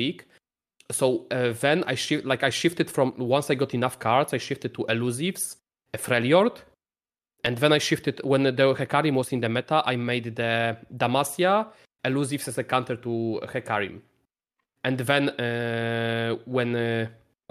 week. So uh, then I shift, like I shifted from once I got enough cards, I shifted to elusives, a Freljord, and then I shifted when the Hecarim was in the meta. I made the Demacia elusives as a counter to Hecarim, and then uh, when. Uh,